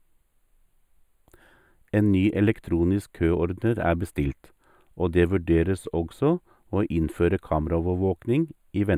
En ny elektronisk køordner er bestilt, og det vurderes også å innføre kameraovervåking i